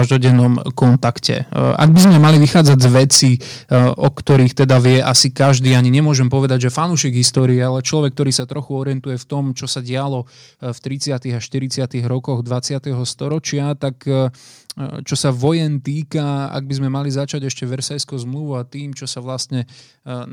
každodennom kontakte. Ak by sme mali vychádzať z veci, o ktorých teda vie asi každý, ani nemôžem povedať, že fanúšik histórie, ale človek, ktorý sa trochu orientuje v tom, čo sa dialo v 30. a 40. rokoch 20. storočia, tak čo sa vojen týka, ak by sme mali začať ešte Versajskou zmluvu a tým, čo sa vlastne e,